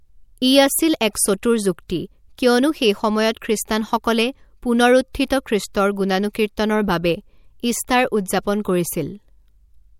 ই আছিল এক চতুৰ যুক্তি, কিয়নো সেই সময়ত খ্ৰীষ্টানসকলে পুনৰুত্থিত খ্ৰীষ্টৰ গুণানুকীৰ্তনৰ বাবে ঈষ্টাৰ উদযাপন কৰিছিল।